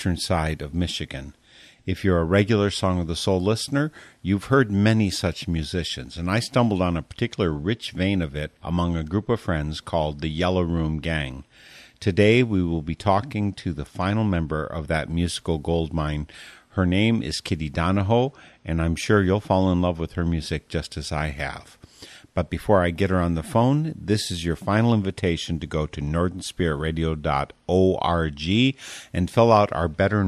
side of Michigan. If you're a regular Song of the Soul listener, you've heard many such musicians, and I stumbled on a particular rich vein of it among a group of friends called the Yellow Room Gang. Today, we will be talking to the final member of that musical gold mine. Her name is Kitty Donohoe, and I'm sure you'll fall in love with her music just as I have. But before I get her on the phone, this is your final invitation to go to northernspiritradio.org and fill out our Better